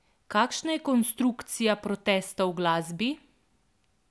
Kakšna je konstrukcija protesta v glasbi?